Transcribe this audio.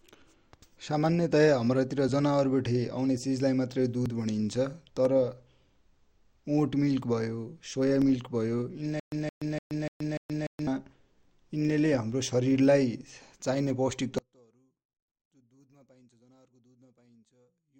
सामान्यतया हमरा तिर जनावर बठे आउन्या चिज लाइ मात्र दुध भनिन्छ, तर ओट मिल्क भयो, सोया मिल्क भयो, यिनिलाइ यिनिले ले हमरा सरिर लाइ चाइने पौस्टिक तत्वहरु जो दुध माइ पाइन्छ, जनावर को दुध माइ पाइन्छ, यो